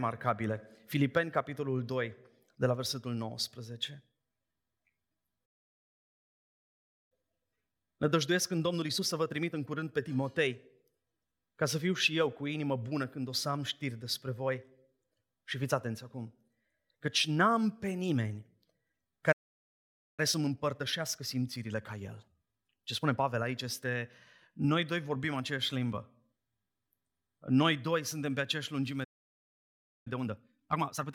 remarcabile. Filipeni, capitolul 2, de la versetul 19. Nădăjduiesc în Domnul Isus să vă trimit în curând pe Timotei, ca să fiu și eu cu inimă bună când o să am știri despre voi. Și fiți atenți acum, căci n-am pe nimeni care să-mi împărtășească simțirile ca el. Ce spune Pavel aici este, noi doi vorbim aceeași limbă. Noi doi suntem pe aceeași lungime de undă. Acum, s-ar putea